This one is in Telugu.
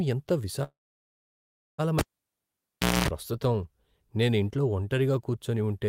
ఎంత విశాలమైనదైనా, ప్రస్తుతం నేను ఇంట్లో ఒంటరిగా కూర్చోని ఉంటే